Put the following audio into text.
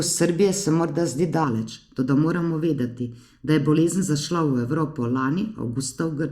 Srbije se morda zdi daleč, toda moramo vedeti, da je bolezen zašla v Evropo lani avgusta v